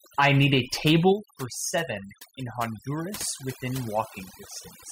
I need a table for seven in Honduras within walking distance